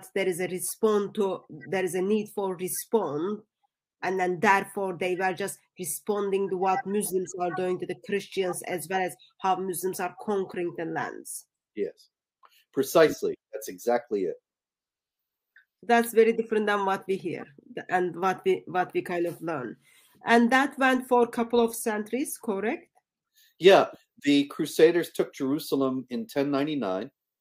there is a response to there is a need for respond and then therefore they were just responding to what Muslims are doing to the Christians as well as how Muslims are conquering the lands. Yes, precisely. That's exactly it. That's very different than what we hear and what we what we kind of learn. And that went for a couple of centuries, correct? Yeah, the Crusaders took Jerusalem in 1099